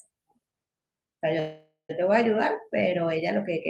O sea, yo te voy a ayudar, pero ella lo que